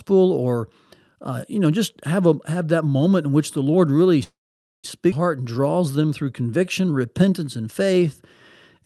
or uh, you know just have a have that moment in which the Lord really speaks heart and draws them through conviction, repentance, and faith.